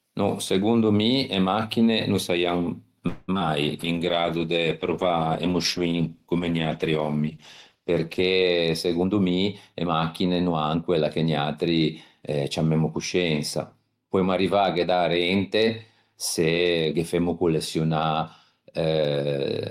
No, segondo mi e machine no saian mai in graddo de provâ emoscioin comme noiatri òmmi perché segondo mi e machine no an quella che noiatri ciamemmo cosciensa. Poemmo arrivâghe da arente se ghe femmo colleçionâ eh